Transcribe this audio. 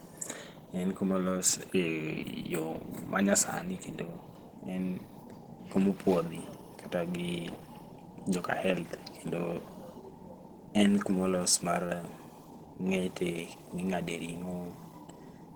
En kuma olos gi yoo manyasani kendo en kuma opuodhi kata gi joka health kendo en kuma olos mar ngete, kuma ingade ringo